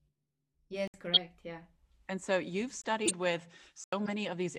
yes correct yeah and so you've studied with so many of these